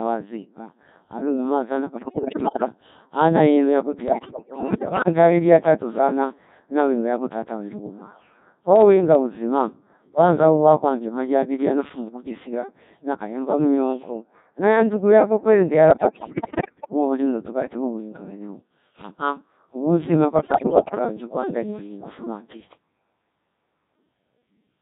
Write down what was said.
wazipa alu numazana pamkunde mala ana inu yakuti yafiku kukunganda mada ili yata tuzana na winga yakutata weru kumwao ko winga uzima kwanza uwa kwanje majadiliano fungu chisila na kayemba munyonko naya ndugu yako kweli ndiyala papipe uwoli notuka tuwinga wene ahh uzima kwasababu wapela wanji kwangaliwa ningu fuma pipo